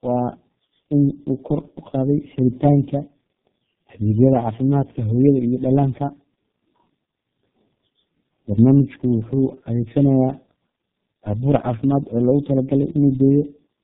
waa in uu kor u qaaday helitaanka adeegyada caafimaadka hooyada iyo dhallaanka. Barnaamijku wuxuu adeegsanayaa baabuur caafimaad oo loogu tala galay inuu geeyo